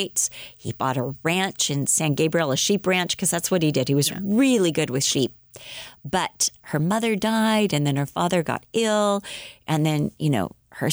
He bought a ranch in San Gabriel, a sheep ranch, because that's what he did. He was yeah. really good with sheep. But her mother died, and then her father got ill, and then you know her